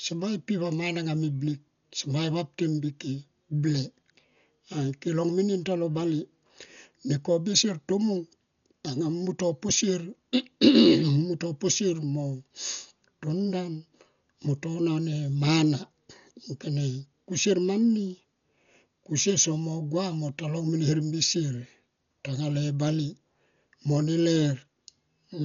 Sama i pi va mana nga me blik sama i vapte mbike ble ah ike long menien talo bale nekobie sier tomung anga mu to posier mu to posier mo to ndan mo to na ne mana munkone kusier mani. Kusie somo gua mo ta long mo e herbi sier tale bale mo ne ier